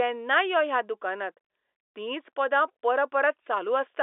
केन्नाय यो ह्या दुकानांत, तींच पदां परपरत चालू आसतात.